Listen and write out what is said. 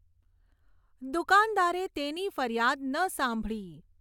દુકાનદારે તેની ફરિયાદ ન સાંભળી.